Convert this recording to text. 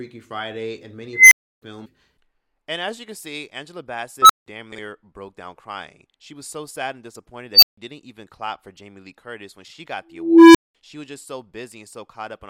Freaky Friday and many films. And as you can see, Angela Bassett damn near broke down crying. She was so sad and disappointed that didn't even clap for Jamie Lee Curtis when she got She was just so busy and so caught up in